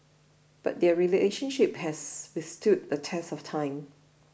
but their relationship has withstood the test of time